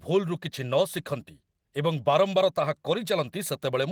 ଭୁଲ୍‌ରୁ କିଛି ନ ଶିଖନ୍ତି ଏବଂ ବାରମ୍ବାର ତାହା କରିଚାଲନ୍ତି, ସେତେବେଳେ